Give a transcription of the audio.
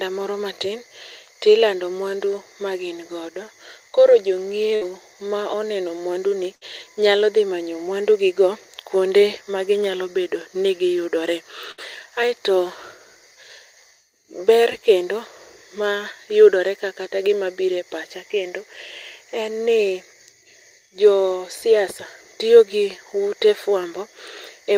moro matin tilando muandu magin godo. Koro jong'ieo ma oneno muanduni nyalo dhi manyo muandu gigio kuonde ma ginyalobedo ni giyudore. Ae to ber kendo mayudore ka kata gimabire pacha kendo en ni josiasa tiyo gi ute fuambo e